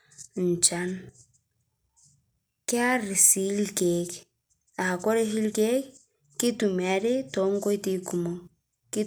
nchan, kear sii irkiek aa ore oshi irkiek kitumiari tonkoitoi kumok